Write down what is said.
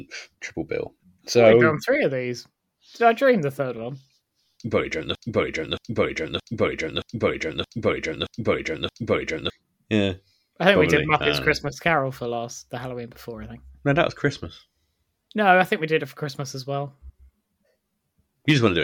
triple bill. So we've done three of these. Did I dream the third one? We probably dreamt the Yeah. I think Probably, we did Muppets um, Christmas Carol for last the Halloween before. I think. No, that was Christmas. No, I think we did it for Christmas as well. You just want to do